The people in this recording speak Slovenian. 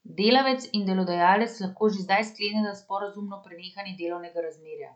Delavec in delodajalec lahko že zdaj skleneta sporazumno prenehanje delovnega razmerja.